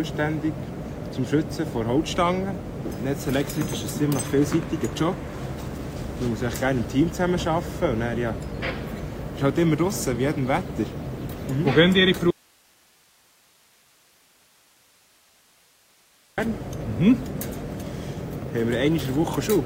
zuständig zum Schützen vor Holzstangen. Netzelektriker ist ein ziemlich vielseitiger Job. Man muss echt gerne im Team zusammen arbeiten und dann, ja, ist halt immer draußen, wie jedem Wetter. Mhm. Wo gehen ihr in die Bern. Mhm. hebben we er in der Woche schon.